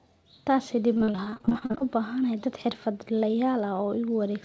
Taasi dhib ma aha, waxaan u baahanahay dad xirfadlayaal ah oo igu wareegsan''.